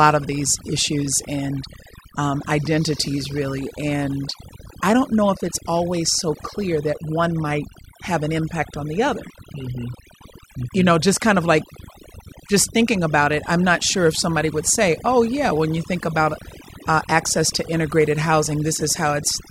lot of these issues and um, identities, really. And I don't know if it's always so clear that one might have an impact on the other. Mm-hmm. Mm-hmm. You know, just kind of like just thinking about it, I'm not sure if somebody would say, oh, yeah, when you think about uh, access to integrated housing. This is how it's